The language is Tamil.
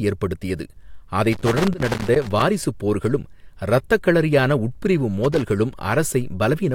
ஏற்படுத்தியது, அதைத் தொடர்ந்து நடந்த வாரிசுப் போர்களும் இரத்தக்களரியான உட்பிரிவு மோதல்களும் அரசை